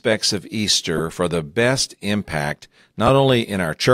of Easter for the best impact, not only in our churches,